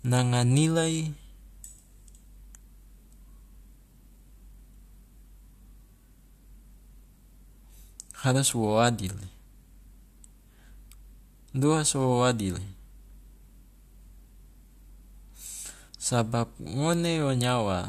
nanga nilai harus wo adil, doa so wo adil? Sabab ngone o nyawa